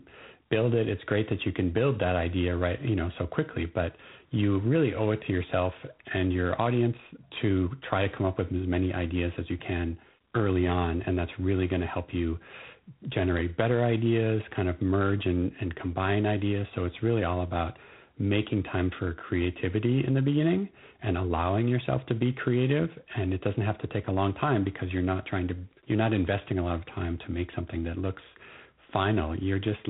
build it. It's great that you can build that idea right, you know, so quickly, but you really owe it to yourself and your audience to try to come up with as many ideas as you can early on. And that's really going to help you generate better ideas, kind of merge and, and combine ideas. So it's really all about making time for creativity in the beginning and allowing yourself to be creative and it doesn't have to take a long time because you're not trying to you're not investing a lot of time to make something that looks final. You're just